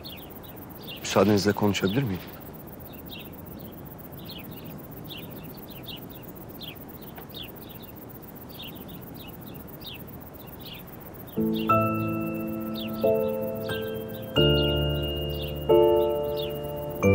Müsaadenizle konuşabilir miyim?